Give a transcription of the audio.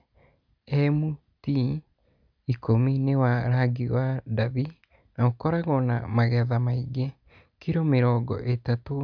MT10 nĩ wa rangi wa ndathi na ũkoragwo na magetha maingĩ (kilo mĩrongo ĩtatu